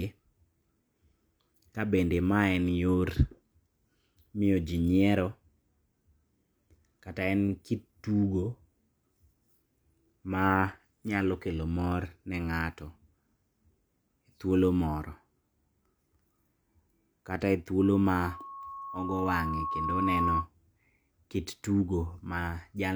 kabende maen yor miyo jii nyiero, kata en kit tugo ma nyalo kelo mor ne ng'ato thuolo moro, kata e thuolo ma ogo wang'e kendo oneno kit tugo majalni